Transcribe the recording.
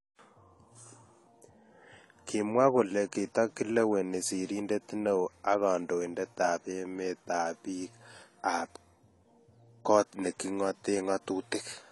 Kimwa kole kitakileweni sirindet neo ak kandoindet ab emet ak bik ab kot vhe king'ote ngatutik